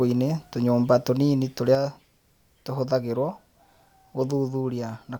tũnyũmba tũnini tũrĩa tũhũthagĩrũo gũthuthuria na